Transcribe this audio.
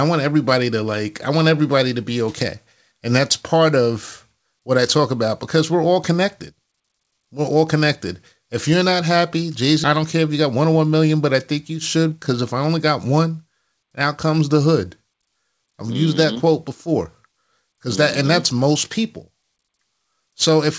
I want everybody to like I want everybody to be okay. And that's part of what I talk about because we're all connected. We're all connected. If you're not happy, Jay Z I don't care if you got one or one million, but I think you should, because if I only got one, out comes the hood. I've mm-hmm. used that mm-hmm. quote before, because that, mm-hmm. and that's most people. So if